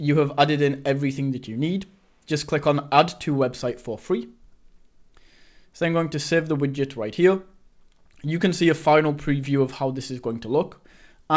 you have added in everything that you need. Just click on add to website for free. So I'm going to save the widget right here. You can see a final preview of how this is going to look.